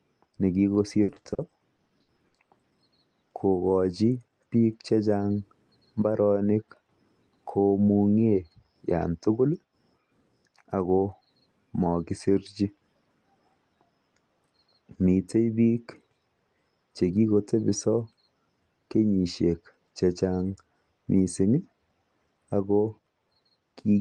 nekikosirto kokochi biik chechang mbarenik komungen olantugul komokisirchi miten biik chekikotebiso chechang mising ako